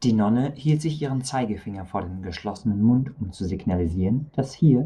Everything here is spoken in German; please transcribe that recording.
Die Nonne hielt sich ihren Zeigefinger vor den geschlossenen Mund, um zu signalisieren, dass hier